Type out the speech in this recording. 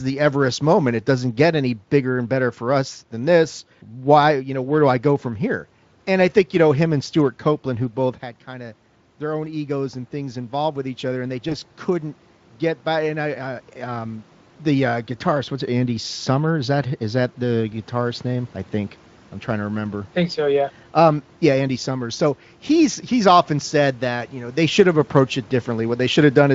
the Everest moment. It doesn't get any bigger and better for us than this. Why, you know, where do I go from here? And I think you know him and Stewart Copeland, who both had kind of their own egos and things involved with each other, and they just couldn't get by. And I, um, the uh, guitarist, what's it, Andy Summer? Is that is that the guitarist name? I think I'm trying to remember. I think so, yeah. Um, yeah, Andy Summers. So he's he's often said that you know they should have approached it differently. What they should have done